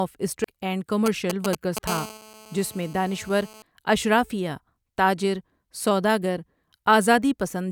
of strategic and commercial workers تھا جس میں دانشور ، اشرافیہ ، تاجر ، سوداگر ، آزادی پسند